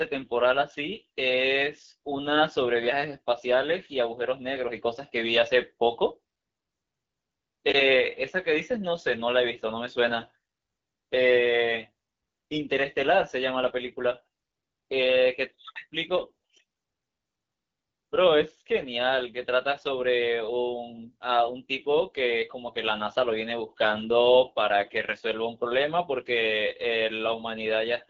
temporal así es una sobre viajes espaciales y agujeros negros y cosas que vi hace poco. Eh, esa que dices, no sé, no la he visto, no me suena. Eh, Interestelar se llama la película. Eh, que te explico. Bro, es genial que trata sobre un, a un tipo que es como que la NASA lo viene buscando para que resuelva un problema porque eh, la humanidad ya